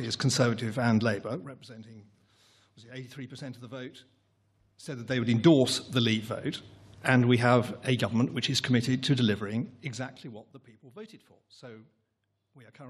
Conservative and Labour, representing was it 83% of the vote, said that they would endorse the leave vote, and we have a government which is committed to delivering exactly what the people voted for. So we are currently